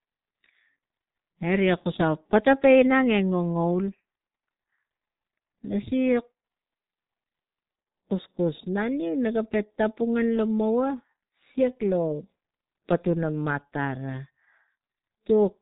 Me riga kusau pana pata inang e ngongaul, nasi gi kuskus naniu ara naga pe tamug ngen lomoua kiak lo patuna mat tara tuk